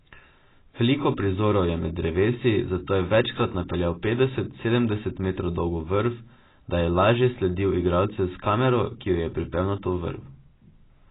Veliko prizorov je med drevesi, zato je večkrat napeljal petdeset, sedemdeset metrov dolgo vrv, da je lažje sledil igralcem s kamero, ki jo je pripel na to vrv.